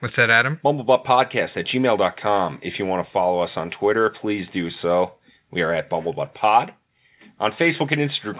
What's that, Adam? Bumblebuttpodcast at gmail.com. If you want to follow us on Twitter, please do so. We are at bumblebuttpod. On Facebook and